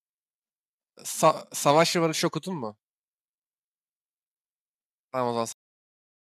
Sa- Savaş ve Barış okudun mu? Tamam o zaman sana